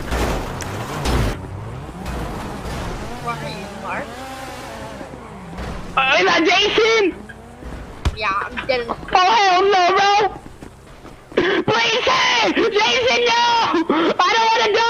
Jason! Yeah, I'm dead. Oh no, bro! Please, hey! Jason!